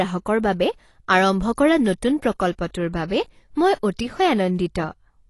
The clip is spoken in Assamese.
গ্ৰাহকৰ বাবে আৰম্ভ কৰা নতুন প্ৰকল্পটোৰ বাবে মই অতিশয় আনন্দিত।